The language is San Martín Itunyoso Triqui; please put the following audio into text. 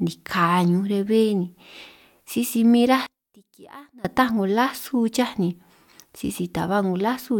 nika ñunj riñan bbé ni sisi min ráj tikia'á nataj 'ngo lasu chaj ni, sisi ta ba 'ngo lasu